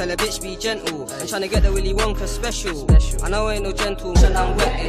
tell a bitch be gentle. I'm trying to get the Willy Wonka special. I know I ain't no gentleman. and I'm.